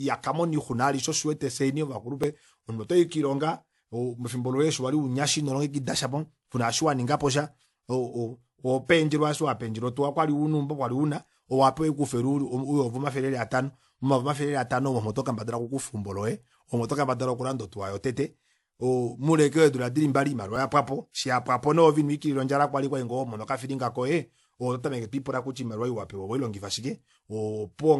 ihakamona oixuna vali shoo osho uwete fyeni ovakulupe omunhu otoyi koilonga mefimbo loye eshi wali omunyasha ino longekidasha kuna eshi waningaposha o- o- owa pendjelwa eshi wapendjelwa kwali una otuwa embo kwali una ove owapewa ashike ouyovi omafele eli atanho omayovi omafele eli a tanho omo omo tokendabala okukufa eumbo loye omo tokendabala okulanda otuwa yotete oo moule ashike weedula dili mbali oimaliwa oyapwapo eshi yapwapo nee ove ino ikilila ondjala kwali okwali ngoo homono okafilinga koye ove oto tameke twiipula kuty aoimaliwa ei wapewa oweilongifa shike opuwo